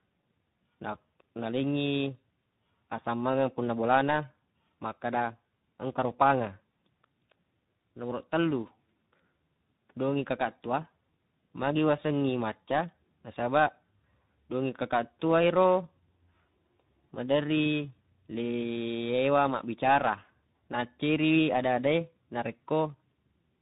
na- nalengngi asammengeng punna bola na makkada engka ro pangan nomoroq tellu dongiq kakaq tua magi wasengngi macca nasabaq dongiq kakaq tua e ro maderri le yewa mabbicara nacceriwi ada-ada e narekko